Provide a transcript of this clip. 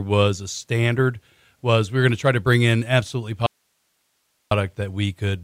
was a standard was we were going to try to bring in absolutely product that we could